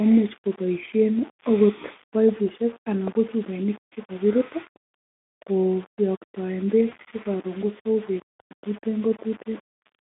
komuch koboishen agot baibushek anan ko chuboinik chekokirut koyoktoen beek che koron kosou beek kotuten kotuten